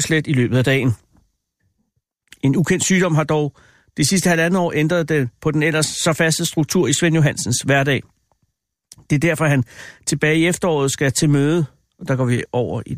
i løbet af dagen. En ukendt sygdom har dog det sidste halvandet år ændret det på den ellers så faste struktur i Svend Johansens hverdag. Det er derfor, han tilbage i efteråret skal til møde, og der går vi over i det,